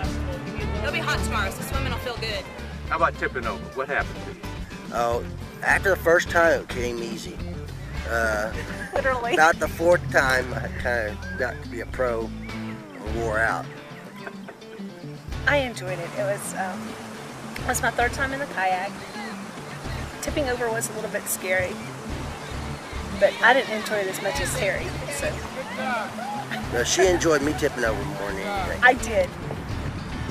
adjustable. It'll be hot tomorrow, so swimming will feel good. How about tipping over? What happened to you? Oh, after the first time it came easy. Uh, Literally. About the fourth time I kind of got to be a pro and wore out. I enjoyed it. It was, um, it was my third time in the kayak tipping over was a little bit scary, but I didn't enjoy it as much as Terry. So. No, she enjoyed me tipping over more than anything. I did.